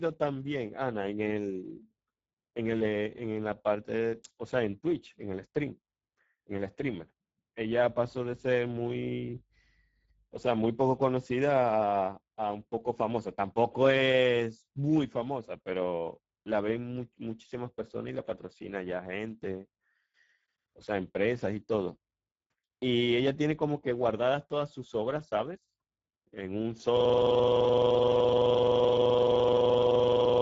ido también, Ana, en el, en el, eh, en la parte, de- o sea, en Twitch, en el stream, en el streamer. Ella pasó de ser muy, o sea, muy poco conocida a, a un poco famosa. Tampoco es muy famosa, pero la ven mu- muchísimas personas y la patrocina ya gente, o sea, empresas y todo. Y ella tiene como que guardadas todas sus obras, ¿sabes? en un sótano